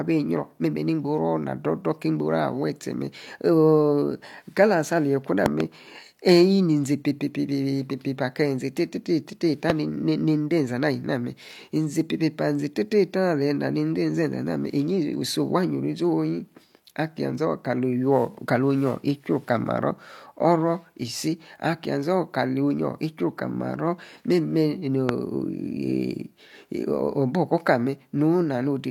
abi yrior. memer ni-igboru. ina-igboru ina dodor-waa. awey. etie mer. kalah. aleyi. kuna. mer eyie. ni-ni-ie isie-epa,-epa-paa. kieyi izie-etta-etta. ta. nende-eze-zee ana. ali-zenamar minzi. epa epa,-paa kali-etta. tte-tta. nena nede. eze-zee ana ali na-mer. ize-epa-epa. paa kali etta-tta-taa iyie isom wa noyii oh-yi. akia-zor-kali iwior kalor-onyior. ichruu. kali maro oro. isi. akia yazor-kalor. onyior ichiuu kali-maro obee-okorka amer. nu. na no-odede